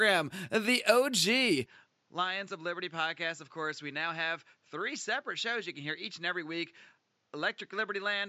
the OG Lions of Liberty podcast. Of course, we now have three separate shows you can hear each and every week. Electric Liberty Land